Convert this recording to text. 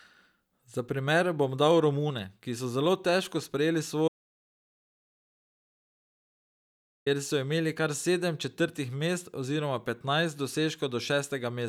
Za primer bom dal Romune, ki so zelo težko sprejeli svoje kjer so imeli kar sedem četrtih mest oziroma petnajst dosežkov do šestega